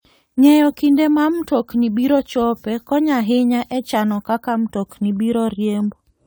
Ng'eyo kinde ma mtokni biro chopoe konyo ahinya e chano kaka mtokni biro riembo.